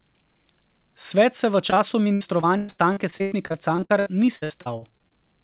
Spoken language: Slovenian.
Svet se v času ministrovanja Stanke Setnikar Cankar ni sestal.